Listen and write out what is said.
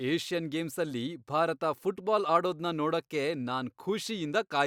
Asian ಗೇಮ್ಸಲ್ಲಿ Bharat football ಆಡೋದ್ನ ನೋಡಕ್ಕೆ ನಾನ್ ಖುಷಿಯಿಂದ